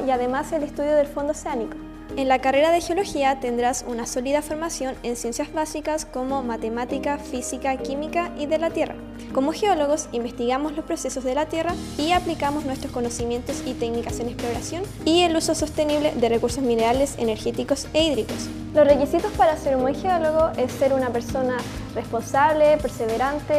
y además el estudio del fondo oceánico. En la carrera de geología tendrás una sólida formación en ciencias básicas como matemática, física, química y de la Tierra. Como geólogos investigamos los procesos de la Tierra y aplicamos nuestros conocimientos y técnicas en exploración y el uso sostenible de recursos minerales, energéticos e hídricos. Los requisitos para ser un buen geólogo es ser una persona responsable, perseverante,